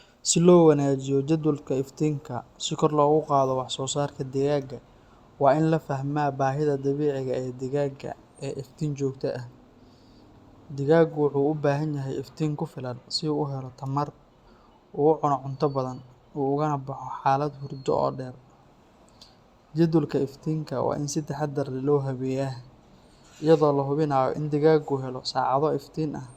Si loo wanaajiyo jadwalka iftiinka si kor loogu qaado wax soo saarka digaagga, waa in la fahmaa baahida dabiiciga ah ee digaagga ee iftiin joogto ah. Digaaggu wuxuu u baahan yahay iftiin ku filan si uu u helo tamar, u cuno cunto badan, ugana baxo xaalad hurdo oo dheer. Jadwalka iftiinka waa in si taxaddar leh loo habeeyaa, iyadoo la hubinayo in digaaggu helo saacado iftiin ah